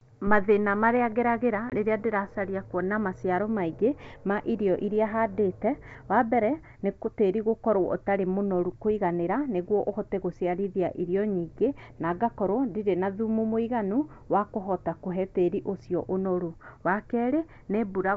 Mathĩna marĩa ngeragĩra rĩrĩa ndĩracaria kuona maciaro maingĩ ma irio iria handĩte, wambere, nĩ tĩri gũkorwo ũtarĩ mũnoru kũiganĩra, nĩguo ũhote gũciarithia irio nyingĩ, na ngakorwo ndirĩ na thumu mũiganu wa kũhota kũhe tĩri ũcio ũnoru. Wa kerĩ, nĩ mbura